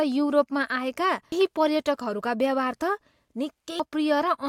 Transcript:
युरोपमा आएका केही पर्यटकहरूका व्यवहार त निकै अप्रिय र